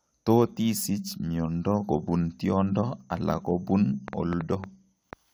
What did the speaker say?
Totisich miondo kobun tiondo ala kobun oldo